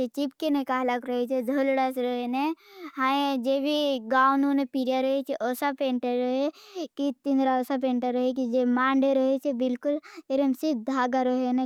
चिपके ने कहला करोहींचे धोलडस रोहींचे। हाई जेबी गाउनू ने पिरिया रोहीचे ओसा पेंटा रोही। मांडे रोहीचे बिल्कुल सिर्फ धागा रोही ने